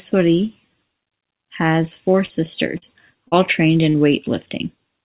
Malleswari has four sisters, all trained in weightlifting.